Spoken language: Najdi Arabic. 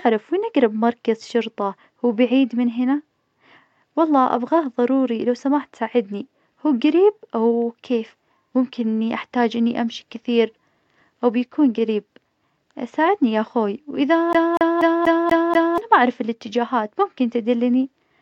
أعرف وين اقرب مركز شرطة؟ هو بعيد من هنا؟ والله أبغاه ضروري, لو سمحت ساعدني, هو قريب أو كيف؟ ممكن أحتاج إني أمشي كثير؟ أو بيكون قريب؟ ساعدني ياخوي وإذا أنا بعرف الاتجاهات ممكن تدلني؟